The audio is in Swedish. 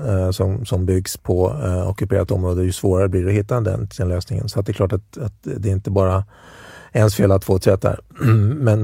eh, som, som byggs på eh, ockuperat område, ju svårare blir det att hitta den, den lösningen. Så att det är klart att, att det är inte bara ens fel att få ett där. Men,